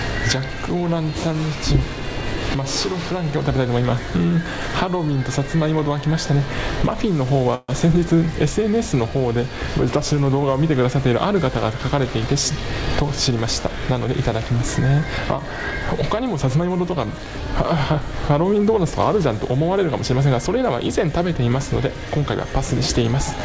ジャックオランタンチン真っ白フランケを食べたいと思いますうんハロウィンとさつまいもと沸きましたねマフィンの方は先日 SNS の方で私の動画を見てくださっているある方が書かれていてと知りましたなのでいただきますねあ他にもさつまいもとかハロウィンドーナツとかあるじゃんと思われるかもしれませんがそれらは以前食べていますので今回はパスにしています